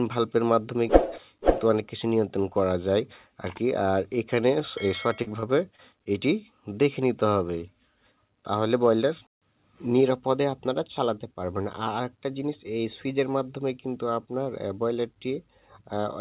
ভাল্বের মাধ্যমে কিন্তু অনেক কিছু নিয়ন্ত্রণ করা যায় আর কি আর এখানে সঠিকভাবে এটি দেখে নিতে হবে তাহলে বয়লার নিরাপদে আপনারা চালাতে পারবেন আর আরেকটা জিনিস এই সুইচের মাধ্যমে কিন্তু আপনার বয়লারটি